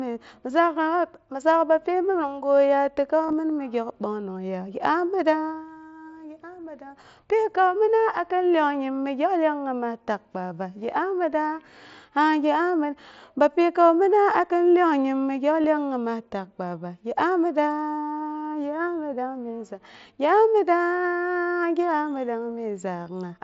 mi zaak bapyi mi numguya ti kaumɨn mi gyok bongnongyeya gi ami dangng, gi ami dangng. tɨnn gaumina a kn iyong nyim mi a mi gyok ngimas taak kpaba gi ami dang gi a mi dang. Bapyi kaupina a kin iyong nyin mi gyok ngimas taak kpaba, gi a mi dang gi a mi dangng min zaak'ung, gi a mi dang gi am dang mi zaak'ung gi